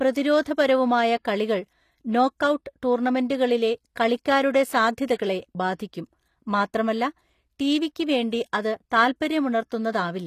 പ്രതിരോധപരവുമായ കളികൾ നോക്കൌട്ട് ടൂർണമെന്റുകളിലെ കളിക്കാരുടെ സാധ്യതകളെ ബാധിക്കും, മാത്രമല്ല ടിവിക്ക് വേണ്ടി അത് താല്‍പര്യമുണര്‍ത്തുന്നതാവില്ല.